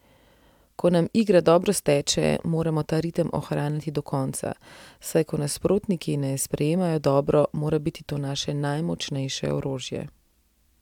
Ko nam igra dobro steče, moramo ta ritem ohranjati do konca, saj ko nasprotniki ne sprejemajo dobro, mora biti to naše najmočnejše orožje.